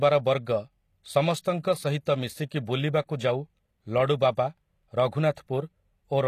ପରିବାରବର୍ଗ ସମସ୍ତଙ୍କ ସହିତ ମିଶିକି ବୁଲିବାକୁ ଯାଉ ଲଡ଼ୁବାବା, ରଘୁନାଥପୁର ଓ